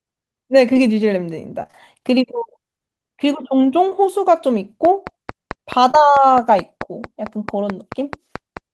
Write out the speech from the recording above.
네, 그게 뉴질랜드입니다. 그리고, 그리고 종종 호수가 좀 있고, 바다가 있고, 약간 그런 느낌?